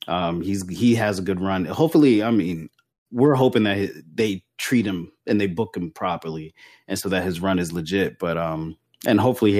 um, he's he has a good run. Hopefully, I mean, we're hoping that they treat him and they book him properly, and so that his run is legit. But um, and hopefully he